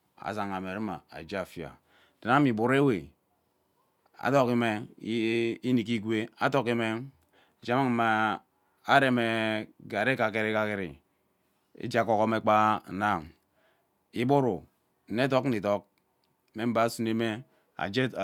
azahame rumer aje efia then eme igburuewe adohime ee inuki egwee adohime ereme garri gagrigagri igee eghoor kpaa ina mme eduk nne duk mme agba asune me